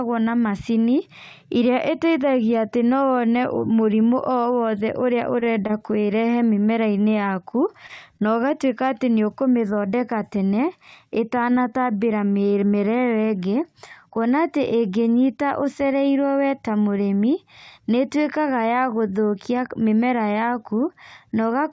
na macini ĩrĩa ĩteithagia atĩ no wone mũrimũ o wothe ũrĩa ũrenda kwĩrehe mĩmera-inĩ yaku., na ũgatuĩka atĩ nĩ ũkũmĩthondeka tene ĩtanatambĩra mĩmera ĩyo ĩngĩ. Kwona atĩ ĩngĩnyita ũcereirwo we ta mũrĩmi nĩ ĩtuĩkaga ya gũthũkia mĩmera yaku, na